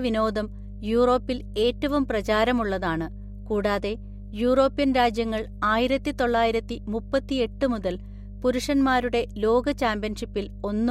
വിനോദം യൂറോപ്പിൽ ഏറ്റവും പ്രചാരമുള്ളതാണ്, കൂടാതെ യൂറോപ്യൻ രാജ്യങ്ങൾ ആയിരത്തി തൊള്ളായിരത്തി മുപ്പത്തിഎട്ട് മുതൽ പുരുഷന്മാരുടെ ലോക ചാമ്പ്യൻഷിപ്പിൽ